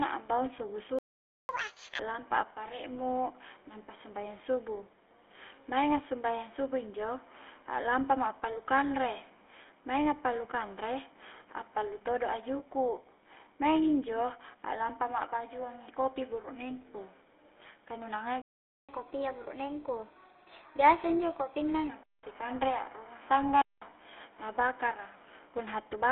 ambaung subu-subu a, aklampa a pare'mu, nampa a'sumbajang subu', mainga a'sumbajang subu' injo a lampa ma pallu kanre, mainga a'pallu kanre a'pallu todo a juku', maing injo lampa ma akbajuang i kopi burukneng ku ka nu na ngai koia burukneng ku biasa injo kopinna na pasi kanre a'rurung sanggara na bakara punna hattu